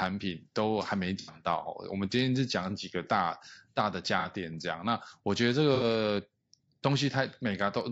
产品都还没讲到，我们今天就讲几个大大的家电这样。那我觉得这个东西太每个都